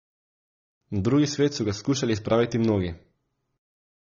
Na drugi svet so ga skušali spraviti mnogi.